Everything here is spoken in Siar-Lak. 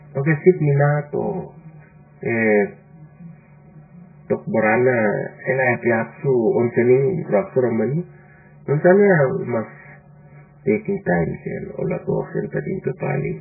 ep minat o tok baran na ol rak ol ai ydyap sur ol toloi a mani, el teikim taim sen, ol ator sen ta dit pepa. Ol